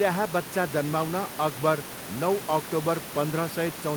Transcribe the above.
बच्चा जन्माउन अकबर नौ अक्टोबर पन्ध्र सय